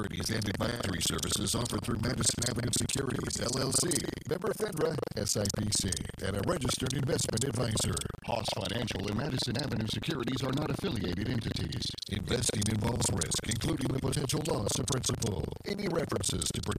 and advisory services offered through Madison Avenue Securities, LLC, member FINRA, SIPC, and a registered investment advisor. Hoss Financial and Madison Avenue Securities are not affiliated entities. Investing involves risk, including the potential loss of principal. Any references to